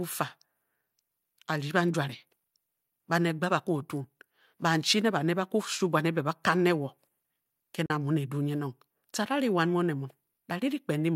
bufa, a- rdi banjuare, banned gbad ba- kwu o- tun. Banchi ne bane bakwu shuu buan e- be ne edu nyi enong, tca a-da ri wan mu oned mun, da-ri dyikpen ndi mu